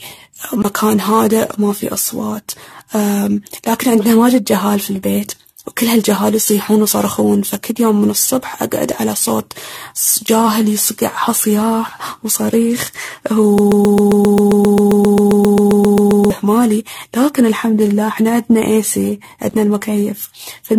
مكان هادئ وما فيه أصوات، لكن عندنا واجد جهال في البيت، وكل هالجهال يصيحون ويصرخون. فكل يوم من الصبح أقعد على صوت جاهل يصقعها صياح وصريخ، واضطر مالي. لكن الحمدالله احنا عندنا إي سي، عندنا المكيف،